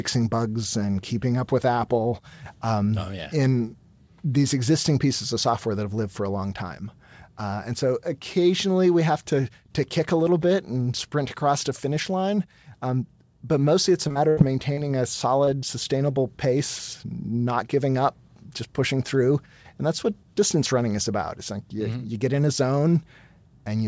fixing bugs and keeping up with Apple um, oh, yeah. in these existing pieces of software that have lived for a long time. Uh, and so occasionally we have to to kick a little bit and sprint across the finish line. Um, but mostly it's a matter of maintaining a solid, sustainable pace, not giving up, just pushing through. And that's what distance running is about. It's like you, mm-hmm. you get in a zone and you